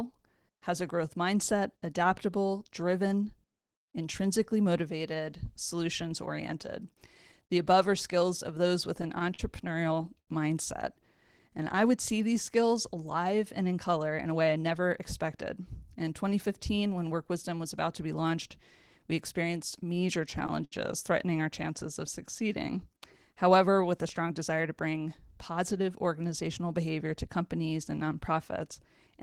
has a growth mindset, adaptable, driven, intrinsically motivated, solutions oriented. The above are skills of those with an entrepreneurial mindset. And I would see these skills alive and in color in a way I never expected. In 2015, when Work Wisdom was about to be launched, we experienced major challenges threatening our chances of succeeding. However, with a strong desire to bring positive organizational behavior to companies and nonprofits,